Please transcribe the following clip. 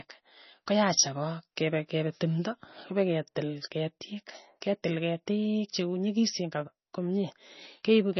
koyaach awa kepe kepe timto kopeketil ketiik, ketil ketiik cheu nyikisen kap komye, ke ipu